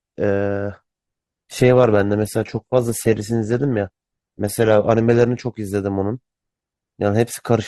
eee, şey var bende mesela çok fazla serisini izledim ya. Mesela animelerini çok izledim onun. Yani hepsi karıştı